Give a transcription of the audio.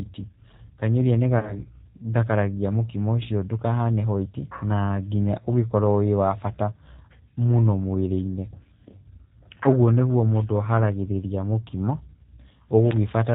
white, kanyũrĩa nĩ gathakaragia mũkimo ucio ndũkahane white na nginya ũgĩkorwo wĩ wa bata mũno mwĩrĩ-inĩ. Ũguo nĩguo mũndũ akĩharagĩrĩria mũkimo, ũgũgĩbatara